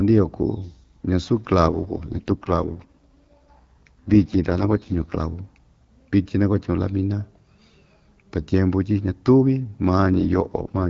yoꞌo kuꞌu ñasuu clau kuu ñatuu clau vityin ta nakuatyiñu clau vityin nakuatyiñu lamina ta tyempu tyi ñatuvi mañi yoꞌo mañi